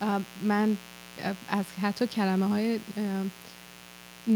من از حتی کلمه های